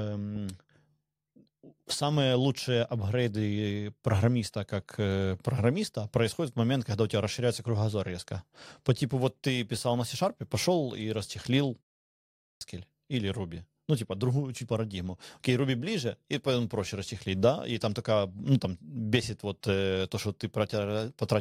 Эм... Самые лучшие апгрейды программиста как э, программиста происходят в момент, когда у тебя расширяется кругозор резко. По типу, вот ты писал на C-Sharp, пошел и расчехлил Haskell или Ruby ну, типа, другую чуть парадигму. Окей, Руби ближе, и потом ну, проще расчехлить, да, и там такая, ну, там бесит вот э, то, что ты потратил